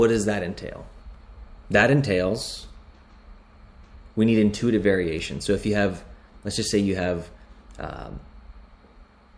does that entail? That entails we need intuitive variation. So if you have, let's just say you have um,